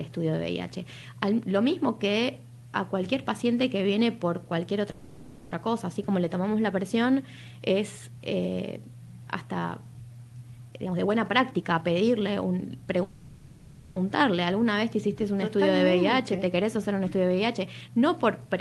estudio de VIH. lo mismo que a cualquier paciente que viene por cualquier otra cosa, así como le tomamos la presión, es eh, hasta digamos, de buena práctica, pedirle, un, preguntarle, ¿alguna vez te hiciste un estudio de VIH? ¿Te querés hacer un estudio de VIH? No por